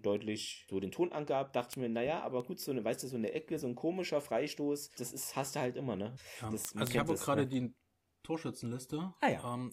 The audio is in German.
deutlich so den Ton angab, dachte ich mir, naja, aber gut, so eine, weißt du, so eine Ecke, so ein komischer Freistoß, das ist, hast du halt immer, ne? Ja. Das, also ich habe gerade ne? die Torschützenliste ah, ja. ähm,